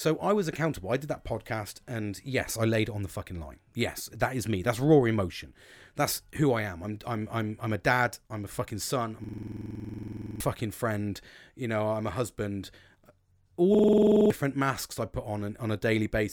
So I was accountable. I did that podcast, and yes, I laid it on the fucking line. Yes, that is me. That's raw emotion. That's who I am. I'm I'm I'm I'm a dad. I'm a fucking son. I'm fucking friend. You know, I'm a husband. All different masks I put on on a daily basis.